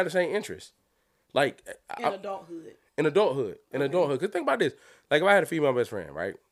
the same interests. Like in I, adulthood. In adulthood. In okay. adulthood. Cause think about this. Like if I had a female best friend, right?